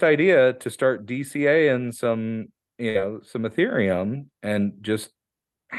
idea to start DCA and some, you know, some Ethereum and just